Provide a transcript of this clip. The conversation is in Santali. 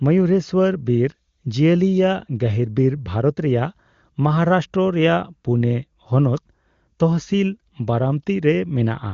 ᱢᱚᱭᱩᱨᱮᱥᱵᱚᱨ ᱵᱤᱨ ᱡᱤᱣᱟᱹᱞᱤᱭᱟᱜ ᱜᱟᱹᱦᱤᱨᱵᱤᱨ ᱵᱷᱟᱨᱚᱛ ᱨᱮᱭᱟᱜ ᱢᱚᱦᱟᱨᱟᱥᱴᱨᱚ ᱨᱮᱭᱟᱜ ᱯᱩᱱᱮ ᱦᱚᱱᱚᱛ ᱛᱚᱦᱚᱥᱤᱞ ᱵᱟᱨᱟᱢᱛᱤ ᱨᱮ ᱢᱮᱱᱟᱜ ᱟ